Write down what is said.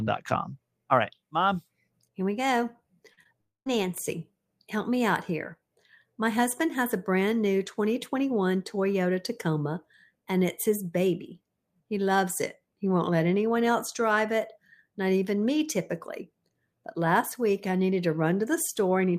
gmail.com. All right, mom. Here we go. Nancy, help me out here. My husband has a brand new 2021 Toyota Tacoma, and it's his baby. He loves it. He won't let anyone else drive it, not even me typically. But last week I needed to run to the store and he